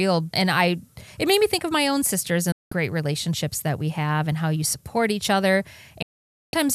real. And I, it made me think of my own sisters and great relationships that we have and how you support each other. sometimes